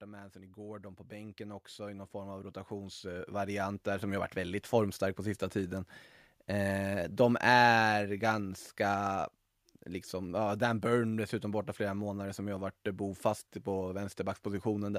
Manson igår, de på bänken också i någon form av rotationsvariant där som ju varit väldigt formstark på sista tiden. Eh, de är ganska liksom, ja, Dan Burn dessutom borta flera månader som jag varit bofast på vänsterbackspositionen